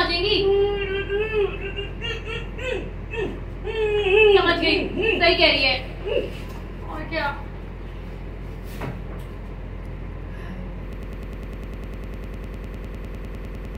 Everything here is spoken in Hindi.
जाएगी समझ गई सही कह रही है और क्या